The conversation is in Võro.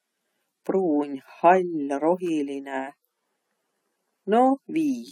Pruun, hall, rohilinõ, no viis.